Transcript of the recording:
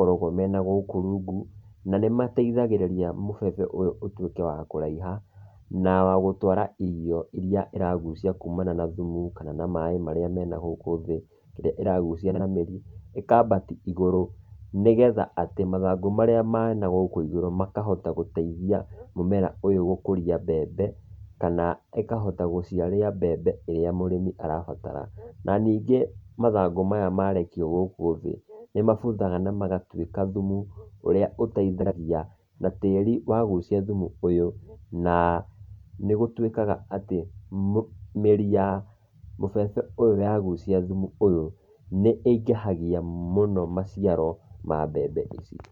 makoragwo mena gũkũ rungu, na nĩ mateithagĩrĩria mũbebe ũyũ ũtuĩke wa kũraiha na wagũtwara irio irĩa ĩragucia kumana na thumu kana na maĩ marĩa mena gũkũ thĩ, ĩrĩa ĩragucia na mĩri ĩkabatia igũrũ, nĩgetha atĩ mathangũ marĩa ma na gũkũ ĩgũrũ makahota gũteithia mũmera ũyũ gũkũria mbembe kana ĩkahota gũciara mbembe ĩrĩa mũrĩmi arabatara. Na ningĩ mathangũ maya marekio gũkũ thĩ, nĩ mabuthaga na magatuĩka thumu ũrĩa ũteithagi,a na tĩri wagucia thumu ũyũ na nĩgũtuĩkaga atĩ mĩri ya mũbebe ũyũ yagucia thumu ũyũ, nĩ ingĩhagia mũno maciaro ma mbembe ici.